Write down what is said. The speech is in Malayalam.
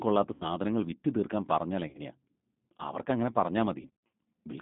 കൊള്ളാത്ത സാധനങ്ങൾ വിറ്റുതീർക്കാൻ പറഞ്ഞാൽ എങ്ങനെയാ? അവർക്കെങ്ങനെ പറഞ്ഞാൽ മതി,